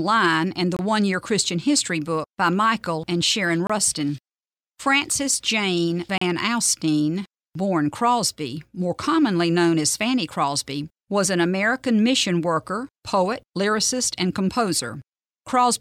online and the One Year Christian History book by Michael and Sharon Rusten. Frances Jane Van Alstyne, born Crosby, more commonly known as Fanny Crosby, was an American mission worker, poet, lyricist, and composer. Crosby